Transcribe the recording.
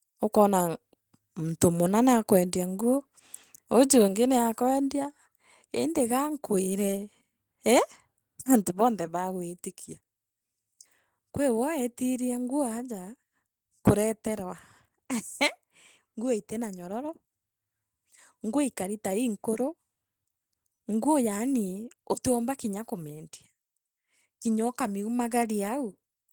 ukoona, muntu muna naakwendia nguu uuju ungi niakwendia indí gaankwire íí tia antu bonthe baa gwitikia. Kwiwe weetine nguu oaga kureterwa nguu itena nyororo, nguu ikari tai inkuru. nguu yaani utiumba kinya kumiendia kinya ukamumagaria au